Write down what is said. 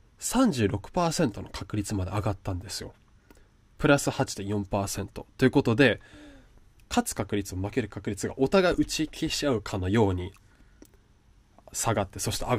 36%の確率まで上がったんですよ。プラス8.4%ということで勝つ確率負ける確率がお互い打ち消し合うかのように下がってそして上